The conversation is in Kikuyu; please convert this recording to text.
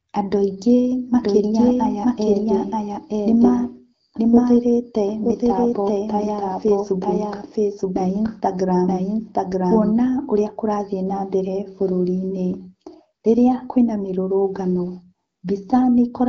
Andũ aingĩ makĩrĩa aya ethĩ, nĩmahũthĩrĩte mĩtambo ta ya Facebook, Instagram, kuona ũrĩa kũrathiĩ na mbere bũrũri-inĩ. Rĩrĩa kwĩna mĩrũrũngano, mbica nĩikoragwo